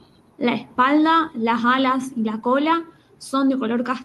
La espalda, las alas y la cola son de color